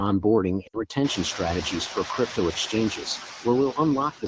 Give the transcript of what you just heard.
onboarding retention strategies for crypto exchanges, where we'll unlock the